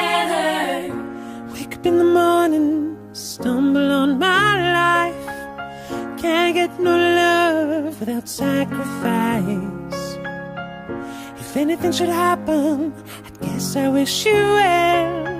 together. Wake up in the morning, stumble on my life. Can't get no love without sacrifice. If anything should happen, I guess I wish you well.